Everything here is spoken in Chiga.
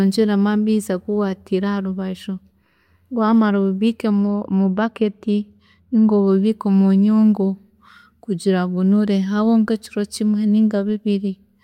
oyongyeremu amiizi agu wwaatiire aharubaju, waamara obibiike mu- mu bucket ninga obiibiike omunyuungu kugira ngu bunure, hahwaho nk'ekiro kimwe ninga bibiri,